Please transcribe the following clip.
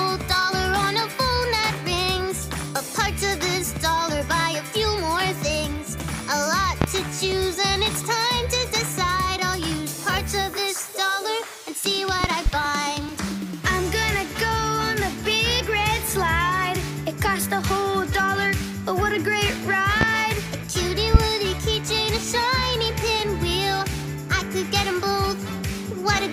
shoes and it's time to decide. I'll use parts of this dollar and see what I find. I'm gonna go on the big red slide. It cost a whole dollar, but what a great ride.